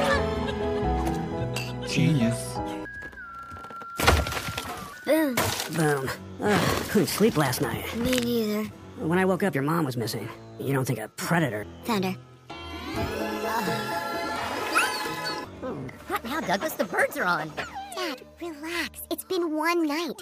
Genius. Genius. Boom. Boom. Ugh, couldn't sleep last night. Me neither. When I woke up, your mom was missing. You don't think a predator... Found her. Uh. Not now, Douglas. The birds are on. Dad, relax. It's been one night,